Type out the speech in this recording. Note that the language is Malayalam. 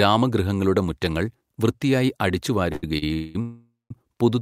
ഗ്രാമഗൃഹങ്ങളുടെ മുറ്റങ്ങൾ, വൃത്തിയായി അടിച്ചുവാരുകയും